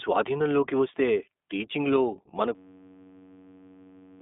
స్వాధీనంలోకి వస్తే, టీచింగ్లో మనకు